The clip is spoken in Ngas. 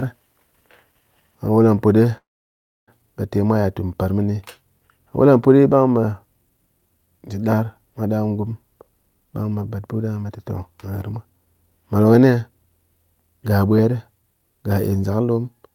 gha wul gha put ɓe te mwa ya tum mpér mɨni, ghá wul ghá puɗi ɓang ɓe, ji ɗar mwa ɗar ngum, ɓang ɓe ɓat but ɓe te ghá gɨr mwa, me ɗo gha ni e, ga ɓwer, ga es jaklom,